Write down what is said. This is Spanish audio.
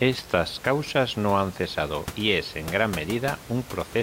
Estas causas no han cesado y es en gran medida un